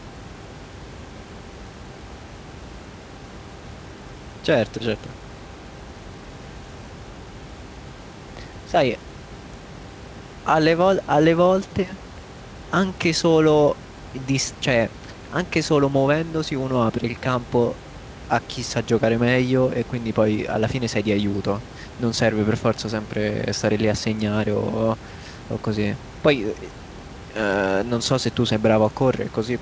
Certo, certo. Sai, alle, vol- alle volte anche solo, dis- cioè, anche solo muovendosi uno apre il campo a chi sa giocare meglio e quindi poi alla fine sei di aiuto. Non serve per forza sempre stare lì a segnare o, o così. Poi eh, eh, non so se tu sei bravo a correre così,